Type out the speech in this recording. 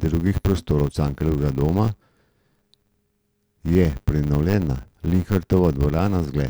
drugih prostorov Cankarjevega doma je prenovljena Linhartova dvorana zgled.